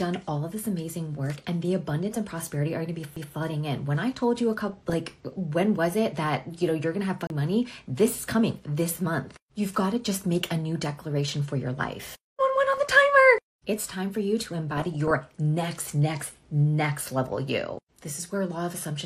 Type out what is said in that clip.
done all of this amazing work and the abundance and prosperity are going to be flooding in, when I told told you a couple, like, when was it that, you know, you're gonna have fuck money? This is coming this month. You've gotta just make a new declaration for your life. One one on the timer. It's time for you to embody your next, next, next level you. This is where law of assumption